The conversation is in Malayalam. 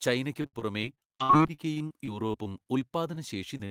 ചൈനയ്ക്ക് പുറമെ അമേരിക്കയും യൂറോപ്പും ഉൽപ്പാദന ശേഷി